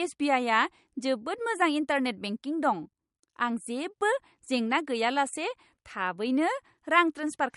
एस.बि.आइ.आ जोबोद मोजां internet banking दं। आं जेबो जेंना गैयालासे थाबैनो रां ट्रेन्सफार